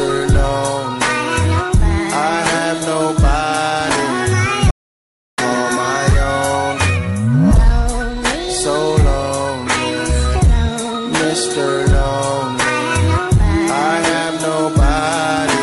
Lonely. I have nobody, my own. So lonely, Mr. Lonely.